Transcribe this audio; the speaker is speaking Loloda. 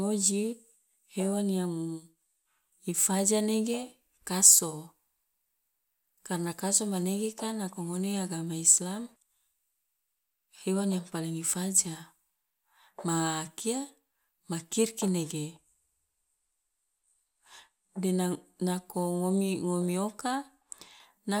ngoji, hewan yang i faja nege, kaso. Karena kaso manege kan nako ngone agama islam, hewan yang paling i faja, ma kia, ma kirki nege. De nang nako ngomi ngomi oka nang